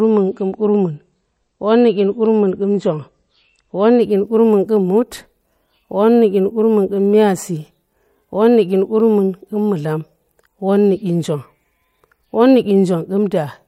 qurmin qun qurmun. won nu dyin vat qurmin qun njong. won nu dyin vat qurmin qun mut. won nu dyin vat qurmin qun myazi. won nu dyin vat qurmin qun mudlam. won nu dyin jong. won nu dyin jong qum da.